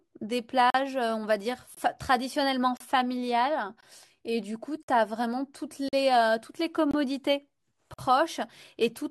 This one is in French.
des plages, euh, on va dire, fa- traditionnellement familiales. Et du coup, tu as vraiment toutes les, euh, toutes les commodités proches et tout